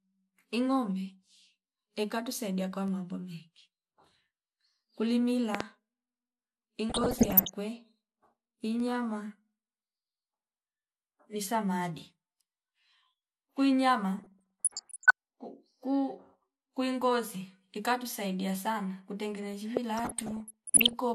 ingombe inkatusaidia kwa mambo mengi kulimila ingozi yakwe inyama ni samadi kwi nyama kuu- kuu kwingozi ikatusaidia kutengenezi vilatu